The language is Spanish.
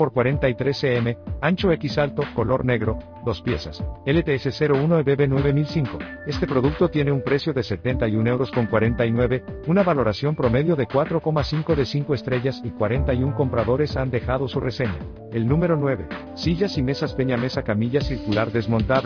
x 43 cm, ancho X alto, color negro, dos piezas. LTS 01EBB 9005. Este producto tiene un precio de 71 euros con 49, una valoración promedio de 4,5 de 5 estrellas y 41 compradores han dejado su reseña. El número 9. Sillas y mesas Peña Mesa Camilla Circular Desmontable,